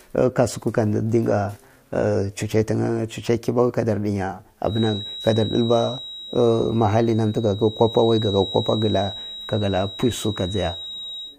kasuwa kallah duka chuche kibaku ka dar dinya abinan ka dar dilba oh mahali na ti ka ga kwappa kaga kwappa halla puyi su kaja